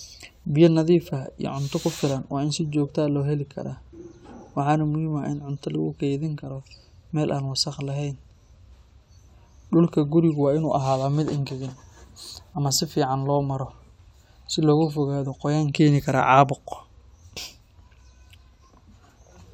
guriga waa inuu yahay mid engegan, guriga